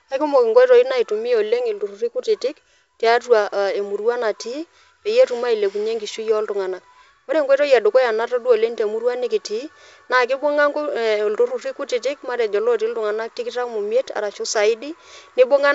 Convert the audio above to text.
Eikumok oleng nkoitoi naitumiya ilturruri kutitk tiatua emurua natii pee etum ailepunye enkishui ooltunganak ,ore enkoitoi e dukuya natodua oleng te emurua nikitii naa keibunga ilturruri kutitk matejo ilootii iltungana tikitam omiet arashu saidi neibunga